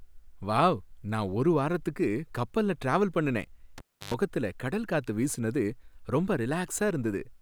Wow! நான் ஒரு வாரத்துக்கு கப்பல்ல டிராவல் பண்ணுனேன், முகத்துல கடல் காத்து வீசுனது ரொம்ப ரிலாக்ஸா இருந்தது.